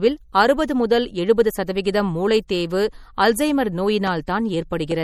60-70% மூளைத் தேய்வு அல்சைமர் நோயினால் தான் ஏற்படுகிறது.